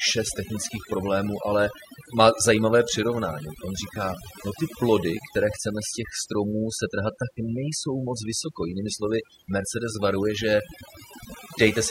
šest technických problémů, ale má zajímavé přirovnání. On říká, no ty plody, které chceme z těch stromů setrhat, tak nejsou moc vysoko. Jinými slovy, Mercedes varuje, že dejte si